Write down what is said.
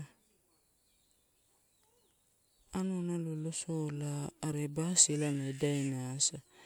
anua na, io losola are basi na idai na sa,